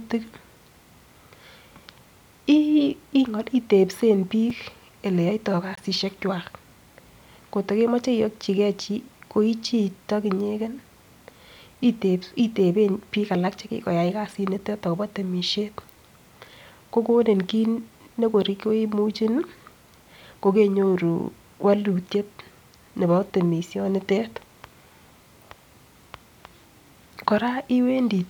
itebsen biik ele yoito kasishek kwak kotokemoche iyochige ko ichito inyegen iteben biik alak che kikoyai kasinito agobo temisiet ko konin kiit nekor koimuche kokeinuoru walutiet nebo timisionitet. Kora iwendi